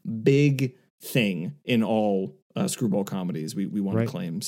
big thing in all uh, screwball comedies. We we want right. to claim.